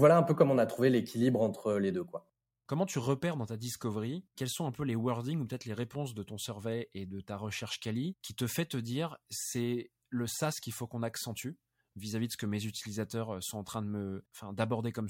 voilà un peu comment on a trouvé l'équilibre entre les deux quoi. Comment tu repères dans ta discovery quels sont un peu les wordings ou peut-être les réponses de ton survey et de ta recherche Kali qui te fait te dire c'est le sas qu'il faut qu'on accentue vis-à-vis de ce que mes utilisateurs euh, sont en train de me, enfin, d'aborder comme